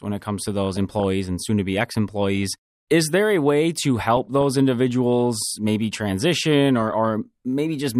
when it comes to those employees and soon to be ex employees. Is there a way to help those individuals maybe transition or or maybe just